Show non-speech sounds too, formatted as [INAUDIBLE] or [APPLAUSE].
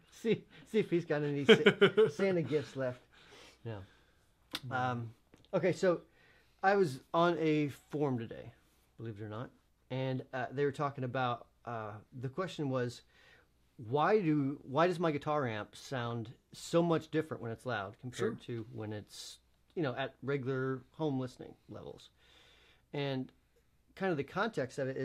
[LAUGHS] See, see if he's got any Santa gifts left. No. Um, okay, so I was on a forum today, believe it or not, and uh, they were talking about uh, the question was why do why does my guitar amp sound so much different when it's loud compared sure. to when it's you know at regular home listening levels, and kind of the context of it